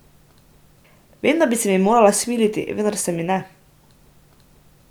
Vem, da bi se mi morala smiliti, vendar se mi ne.